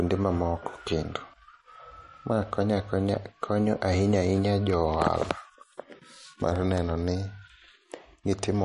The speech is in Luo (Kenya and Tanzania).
kuonde mamoko kendo. Ma konyo ahinya ahinya jo ohala mar nenoni gitimo